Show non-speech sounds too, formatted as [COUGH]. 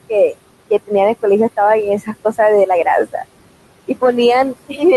que, que tenía en el colegio estaban en esas cosas de la grasa. Y ponían, [LAUGHS] y